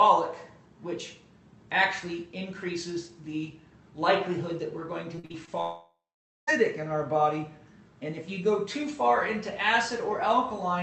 which actually increases the likelihood that we're going to be far acidic in our body. And if you go too far into acid or alkaline